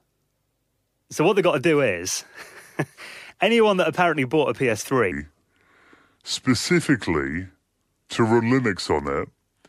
So, what they've got to do is anyone that apparently bought a PS3 specifically to run Linux on it